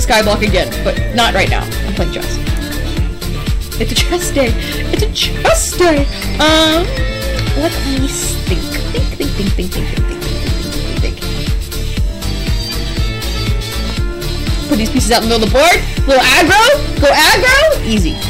Skyblock again, but not right now. I'm playing chess. It's a chess day. It's a chess day. Um, let me think. Think, think, think, think, think, think, think, think, think, think. Put these pieces out in the middle of the board. A little aggro. Go aggro. Easy.